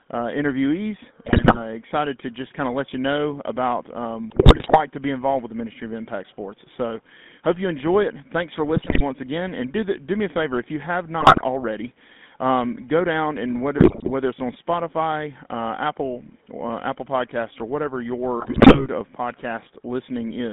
uh, interviewees, and uh, excited to just kind of let you know about um, what it's like to be involved with the Ministry of Impact Sports. So hope you enjoy it. Thanks for listening once again, and do the, do me a favor if you have not already. Um, go down and what, whether it's on Spotify, uh, Apple, uh, Apple Podcast, or whatever your mode of podcast listening is,